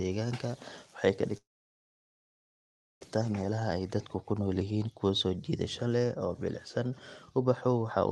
degaanka waxeey kadigtaa meelaha aay dadku kunolyihiin kuwa soo jidasha leh oo bilicsan, ubaxu waxaa